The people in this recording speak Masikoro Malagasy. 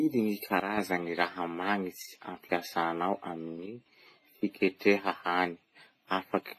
Firy gny karaza raha magnitsy ampiasanao amy gny fiketreha hany? Afaky